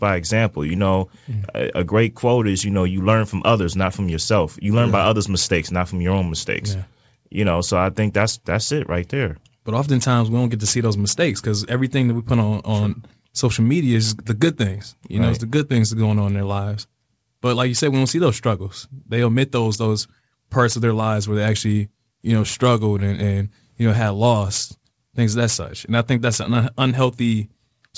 by example. You know, yeah. Mm. a, a, great quote is you know you learn from others, not from yourself. You learn yeah. by others' mistakes, not from your own mistakes. Yeah. You know, so I think that's that's it right there. But oftentimes we don't get to see those mistakes because everything that we put on on social media is the good things. You know, it's the good things that are going on in their lives. But like you said, we don't see those struggles. They omit those those parts of their lives where they actually you know struggled and and you know had loss things of that such. And I think that's an unhealthy